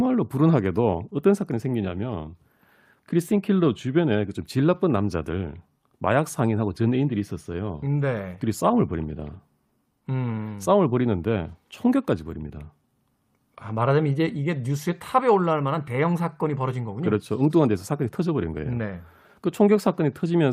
정말로 불운하게도 어떤 사건이 생기냐면 크리스틴 킬러 주변에 그 좀 질 나쁜 남자들 마약 상인하고 전애인들이 있었어요. 네. 들이 싸움을 벌입니다. 음. 싸움을 벌이는데 총격까지 벌입니다. 아, 말하자면 이제 이게 뉴스의 탑에 올라갈 만한 대형 사건이 벌어진 거군요. 그렇죠. 엉뚱한 데서 사건이 터져버린 거예요. 네. 그 총격 사건이 터지면서